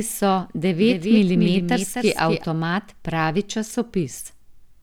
so devetmilimetrski avtomat, pravi časopis.